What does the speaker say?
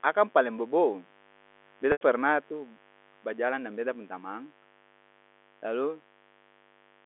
akang paleng bobou. Beta pernah tu bajalang deng beta pung tamang, lalu